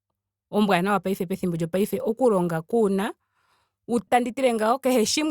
ombwaanawa paife pethimbo lyopaife oku longa kuuna uu tandi tile ngawo? Kehe shimwe